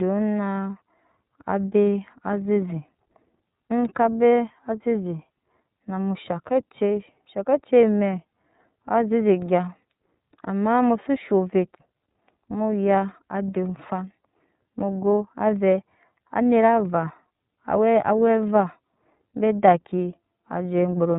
don na abe aze ze in ka be azeze namu shake aci shake acei me na zeze gya amma musu shoco ovet muya abe ofan mu go avɛ anetra vaa awɛ vaa bɛ dakki ajei gburunumpɔ